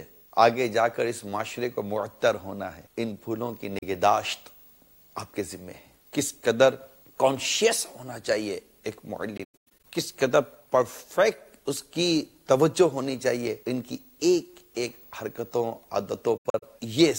आगे जाकर इस माशरे को मअतर होना है इन फूलों की निगहदाश्त आपके ज़िम्मे है किस कदर कॉन्शियस होना चाहिए एक मौलिम किस कदर परफेक्ट उसकी तवज्जो होनी चाहिए इनकी एक एक हरकतों आदतों पर यह